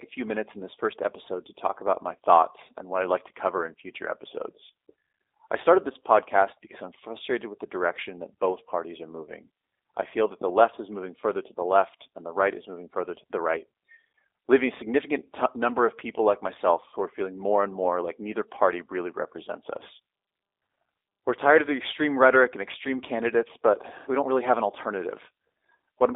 a few minutes in this first episode to talk about my thoughts and what I'd like to cover in future episodes. I started this podcast because I'm frustrated with the direction that both parties are moving. I feel that the left is moving further to the left and the right is moving further to the right, leaving a significant t- number of people like myself who are feeling more and more like neither party really represents us. We're tired of the extreme rhetoric and extreme candidates, but we don't really have an alternative. What I'm